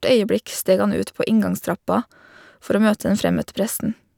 øyeblikk steg han ut på inngangstrappa for å møte den fremmøtte pressen.